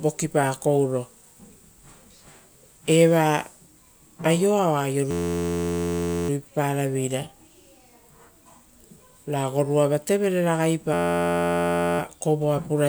vokipakouro. Eva aioa oa aio ruipaparaveira ra gorua vatevere ragaipa kovoa